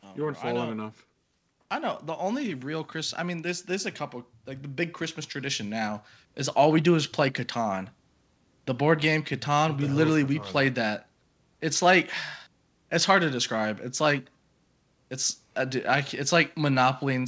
Um, you weren't following enough. I know the only real Chris. I mean, this this a couple like the big Christmas tradition now is all we do is play Catan, the board game Catan. We literally Catan? we played that. It's like, it's hard to describe. It's like, it's I, it's like Monopoly and